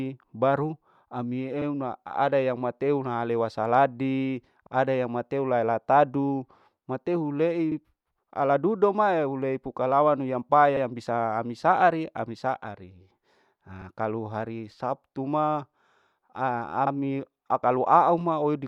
baru ami eu ma ada yang mateu ale wasaladi ada yang mateu lai latadu matehuleei ala dudo ma ei hulei pukalawanu yang pa yang bisa ai saari ami saari, ha kalu hari sabtu maa ami akalu aau ma eu